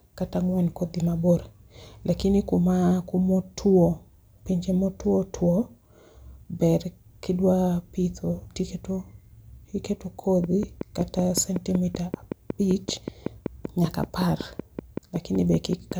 kata ang'wen kodhi mabor. Lakini kuma kumotwo pinje motwo two ber kidwa pitho tiketo tiketo kodhi kata centimeter abich nyaka apar lakini be kik